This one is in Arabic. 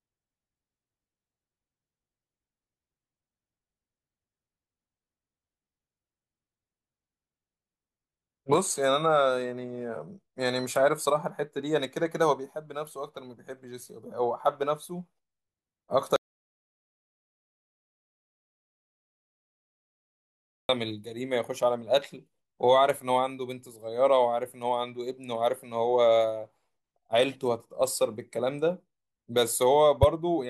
بص يعني انا يعني يعني مش عارف صراحة الحتة دي يعني كده كده هو بيحب نفسه اكتر ما بيحب جيسي هو حب نفسه اكتر عالم الجريمة يخش عالم القتل وهو عارف ان هو عنده بنت صغيرة وعارف ان هو عنده ابن وعارف ان هو عيلته هتتأثر بالكلام ده بس هو برضو